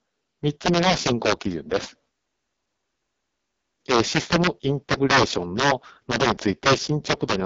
3つ目が進行基準です。システムインテグレーションのなどについて進捗度に